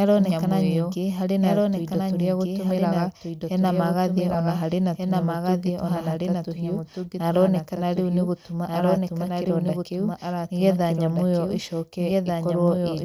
nyamũ ĩyo. Nĩ aronekana nĩngĩ harĩ na tũindo tũrĩa egũtũmĩraga, hena magathĩ, ona tũnyamũ tũrĩa ekũhũthagĩra tũhana ta tũhiũ, na aronekana nĩ gũtuma aratuma kĩronda kĩu, nĩgetha nyamũ ĩyo